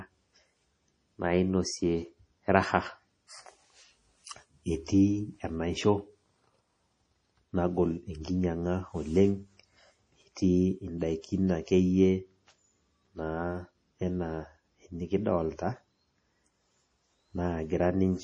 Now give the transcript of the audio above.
nainosie raha, etii enaisho nagol enkinyang'a oleng, etii idaikin akeyie naa enaa nikidolta, naagira ninche